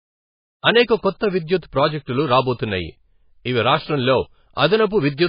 అనేక కొత్త విద్యుత్ ప్రాజెక్టులు రాబోతున్నాయి, ఇవి రాష్ట్రంలో అదనపు విద్యుత్